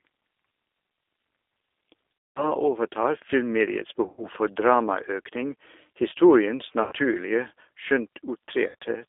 overtar filmmediets for dramaøkning historiens naturlige - skjønt outrerte